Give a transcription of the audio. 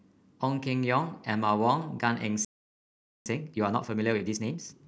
Ong Keng Yong Emma Wong Gan Eng Seng you are not familiar with these names